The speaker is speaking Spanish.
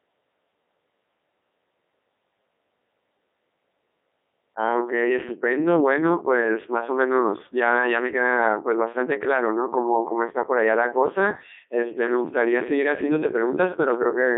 Ah, ok, estupendo. Bueno, pues más o menos ya, ya me queda pues bastante claro, ¿no? Cómo, cómo está por allá la cosa. Este, me gustaría seguir haciéndote preguntas, pero creo que